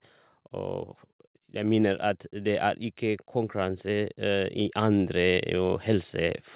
Og jeg mener at det er ikke konkurranse i andre og helsefag.